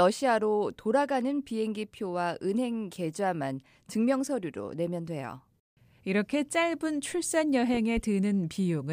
러시아로 돌아가는 비행기 표와 은행 계좌만 증명 서류로 내면 돼요. 이렇게 짧은 출산 여행에 드는 비용은